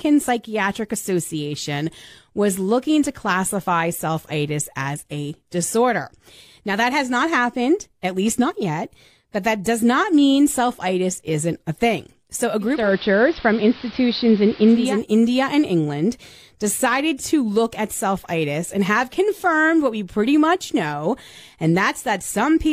Psychiatric Association was looking to classify selfitis as a disorder. Now, that has not happened, at least not yet, but that does not mean selfitis isn't a thing. So, a group of researchers from institutions in India and England decided to look at selfitis and have confirmed what we pretty much know, and that's that some